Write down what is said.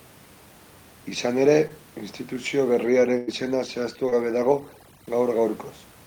Izan ere, instituzio berriaren izena zehaztugabe dago gaur-gaurkoz.